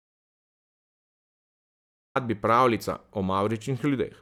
skladbi Pravljica o mavričnih ljudeh.